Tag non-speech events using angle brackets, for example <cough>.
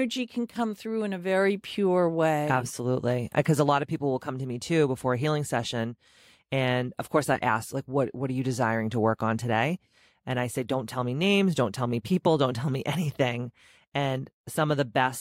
energy can come through in a very pure way. Absolutely. Because a lot of people will come to me too before a healing session. And of course, I ask, like, what, what are you desiring to work on today? And I say, don't tell me names, don't tell me people, don't tell me <laughs> anything. And some of the best